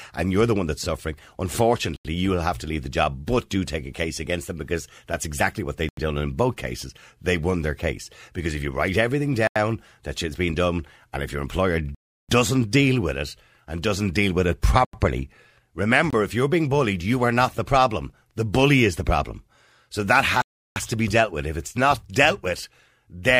and you're the one that's suffering, unfortunately, you will have to leave the job. But do take a case against them because that's exactly what they done in both cases. They won their case. Because if you write everything down that shit's been done, and if your employer doesn't deal with it and doesn't deal with it properly, remember, if you're being bullied, you are not the problem. The bully is the problem. So that has to be dealt with. If it's not dealt with, then